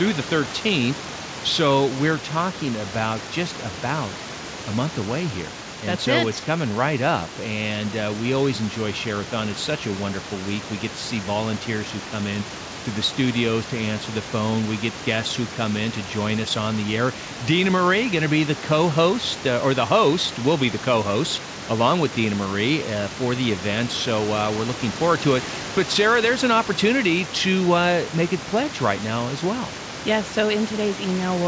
through the 13th. So we're talking about just about a month away here. And That's so it. it's coming right up. And uh, we always enjoy Sharathon. It's such a wonderful week. We get to see volunteers who come in to the studios to answer the phone. We get guests who come in to join us on the air. Dina Marie going to be the co-host, uh, or the host, will be the co-host, along with Dina Marie uh, for the event. So uh, we're looking forward to it. But Sarah, there's an opportunity to uh, make a pledge right now as well. Yes. Yeah, so in today's email,